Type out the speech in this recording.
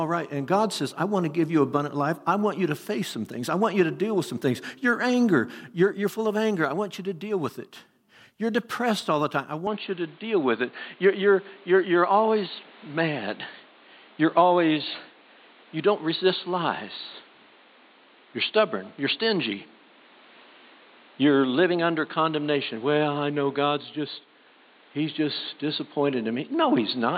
right. And God says, I want to give you abundant life. I want you to face some things. I want you to deal with some things. Your anger. You're, you're full of anger. I want you to deal with it. You're depressed all the time. I want you to deal with it. You're, you're, you're, you're always mad. You're always, you don't resist lies. You're stubborn. You're stingy. You're living under condemnation. Well, I know God's just, He's just disappointed in me. No, He's not.